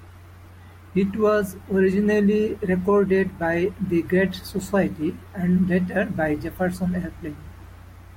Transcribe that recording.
It was originally recorded by The Great Society, and later by Jefferson Airplane.